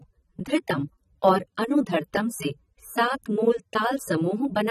धृतम् और अनुधर्तम् से सात मूल ताल समूह बनाए